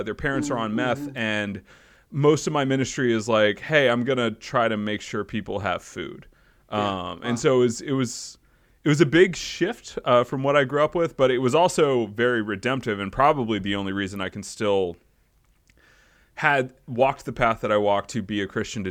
their parents are on mm. meth, and most of my ministry is like, hey, I'm gonna try to make sure people have food. Um, wow. And so it was, it was it was a big shift uh, from what I grew up with, but it was also very redemptive and probably the only reason I can still had walked the path that I walked to be a Christian